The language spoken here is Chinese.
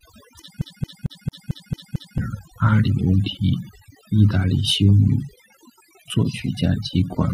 乐·阿里欧缇，义大利修女、作曲家及管